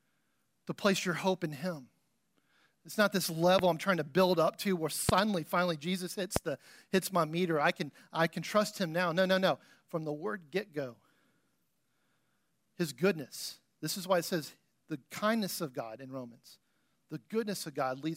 to place your hope in Him. It's not this level I'm trying to build up to where suddenly, finally, Jesus hits, the, hits my meter. I can, I can trust Him now. No, no, no. From the word get go, His goodness, this is why it says the kindness of God in Romans, the goodness of God leads